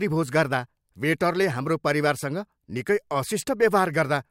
रात्रिभोज गर्दा वेटरले हाम्रो परिवारसँग निकै अशिष्ट व्यवहार गर्दा